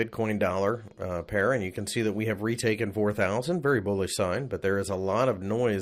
Bitcoin dollar uh, pair, and you can see that we have retaken 4,000, very bullish sign, but there is a lot of noise